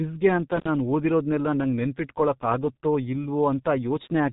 ಕ್ವಿಜ್ಗೆ ಅಂತ ನಾನ್ ಓದಿರೋದ್ನೆಲ್ಲ ನಂಗ್ ನೆನ್ಪಿಟ್ಕೊಳಕ್ಕಾಗತ್ತೋ ಇಲ್ವೋ ಅಂತ ಯೋಚ್ನೆ